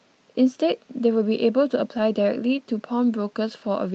instead they will be able to apply directly to pawnbrokers for a